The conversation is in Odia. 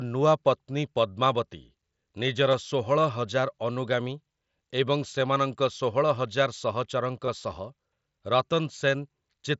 ନୂଆ ପତ୍ନୀ ପଦ୍ମାବତୀ, ନିଜର ଷୋହଳ ହଜାର ଅନୁଗାମୀ ଏବଂ ସେମାନଙ୍କ ଷୋହଳ ହଜାର ସହଚରଙ୍କ ସହ ରତନ୍ ସେନ୍